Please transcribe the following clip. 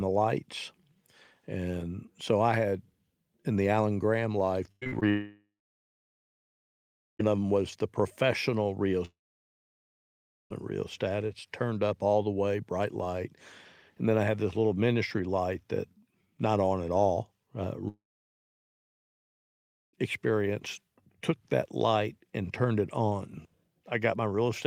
the lights. And so I had in the Alan Graham live two One of them was the professional rheostat, rheostat. It's turned up all the way, bright light. And then I had this little ministry light that not on at all, uh, really. experience took that light and turned it on. I got my real estate